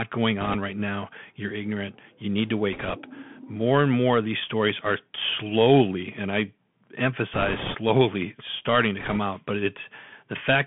going on right now, you're ignorant. You need to wake up. More and more of these stories are slowly, and I emphasize slowly, starting to come out. But it's the fact